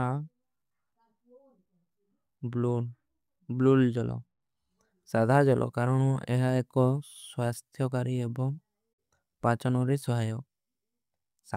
ବ୍ଲୂଲ ଜଲୋ ସାଧା ଜଲୋ। କାରଣୋ ଏହା ଏକୋ ସ୍ଵାସ୍ଥ୍ଯୋ କାରୀ ଏବଂ ପାଚନୋରୀ ସ୍ଵାଯୋ।